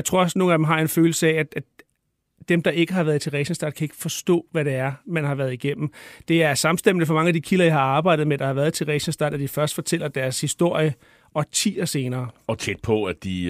tror også, at nogle af dem har en følelse af, at, at dem, der ikke har været i Theresienstadt, kan ikke forstå, hvad det er, man har været igennem. Det er samstemmende for mange af de kilder, jeg har arbejdet med, der har været i Theresienstadt, at de først fortæller deres historie og år senere. Og tæt på, at de